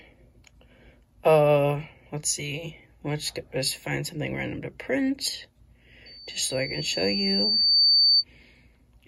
Uh, let's see. Let's just find something random to print, just so I can show you.